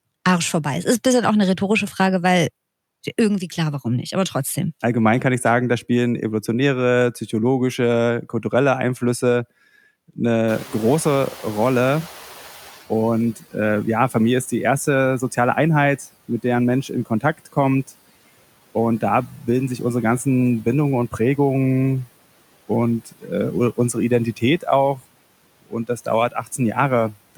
Arsch vorbei? Es ist ein bisschen auch eine rhetorische Frage, weil irgendwie klar, warum nicht, aber trotzdem. Allgemein kann ich sagen, da spielen evolutionäre, psychologische, kulturelle Einflüsse eine große Rolle. Und äh, ja, Familie ist die erste soziale Einheit, mit der ein Mensch in Kontakt kommt. Und da bilden sich unsere ganzen Bindungen und Prägungen und äh, unsere Identität auch. Und das dauert 18 Jahre.